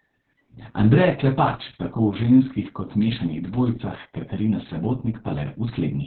Andreja Klepač tako v ženskih kot mešanih dvojicah, Katarina Srebotnik pa le v slednjih.